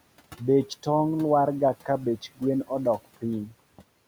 Bech tong lwarga ka bech gwen odok piny